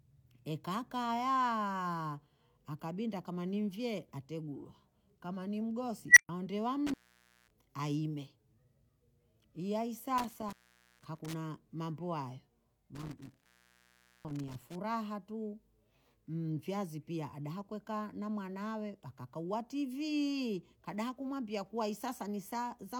ekaa kayaaa, akabinda kama ni mvyee ategulwa, kama ni mgosi aondewa ayime, iya hii sasa kakuna mambo haya, furaha tu, mvyazi pia hadaha kwekaa na mwanawe dakakauwa tiviii, kadaha kumwambia kuwa hii sasa ni saa za